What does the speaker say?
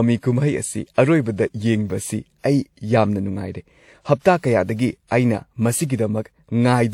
ꯃꯃꯤ ꯀꯨꯝꯍꯩ ꯑꯁꯤ ꯑꯔꯣꯏꯕꯗ ꯌꯦꯡꯕꯁꯤ ꯑꯩ ꯌꯥꯝꯅ ꯅꯨꯡꯉꯥꯏꯔꯦ! ꯍꯞꯇꯥ ꯀꯌꯥꯗꯒꯤ ꯑꯩꯅ ꯃꯁꯤꯒꯤꯗꯃꯛ ꯉꯥꯏꯗꯨꯅ